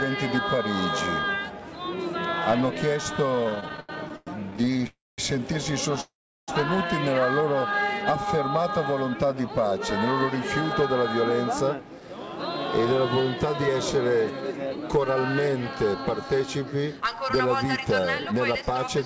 eventi di Parigi. Hanno chiesto di sentirsi sostenuti nella loro affermata volontà di pace, nel loro rifiuto della violenza e nella volontà di essere coralmente partecipi della vita, nella pace